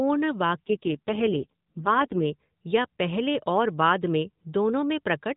पूर्ण वाक्य के पहले, बाद में या पहले और बाद में, दोनों में प्रकट